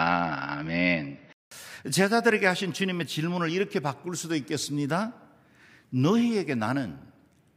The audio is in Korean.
아멘. 제자들에게 하신 주님의 질문을 이렇게 바꿀 수도 있겠습니다. 너희에게 나는